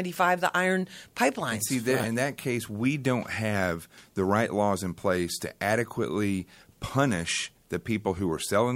95 the iron pipeline. see, that, right. in that case, we don't have the right laws in place to adequately punish the people who are selling